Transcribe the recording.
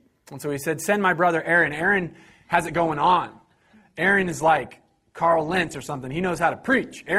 And so he said, Send my brother Aaron. Aaron has it going on. Aaron is like Carl Lentz or something. He knows how to preach.